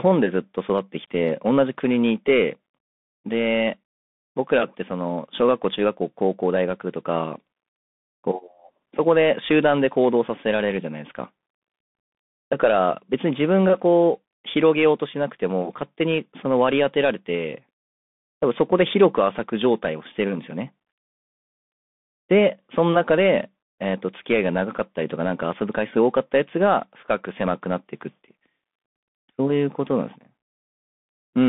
本でずっと育ってきて、同じ国にいて、で、僕らってその、小学校、中学校、高校、大学とか、こう、そこで集団で行動させられるじゃないですか。だから別に自分がこう、広げようとしなくても、勝手にその割り当てられて、多分そこで広く浅く状態をしてるんですよね。で、その中で、えっと、付き合いが長かったりとか、なんか遊ぶ回数多かったやつが深く狭くなっていくっていう、そういうことなんですね。うん